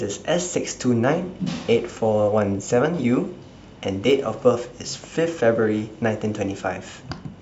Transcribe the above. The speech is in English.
IS S six two nine eight four one seven U and Date of birth IS Fifth February nineteen twenty five